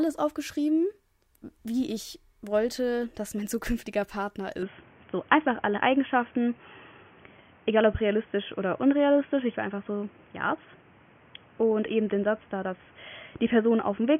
alles aufgeschrieben, wie ich wollte, dass mein zukünftiger Partner ist. So einfach alle Eigenschaften, egal ob realistisch oder unrealistisch. Ich war einfach so, ja. Yes. Und eben den Satz da, dass die Person auf dem Weg